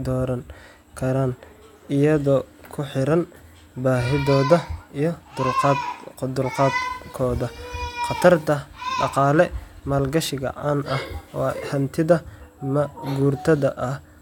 dooran karaan iyadoo ku xiran baahidooda iyo dulqaadkooda khatarta dhaqaale. Maalgashi caan ah waa hantida ma-guurtada ah,